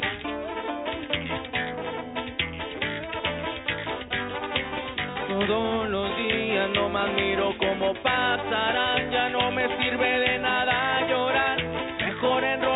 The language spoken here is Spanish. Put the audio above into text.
Todos los días no más miro cómo pasarán, ya no me sirve de nada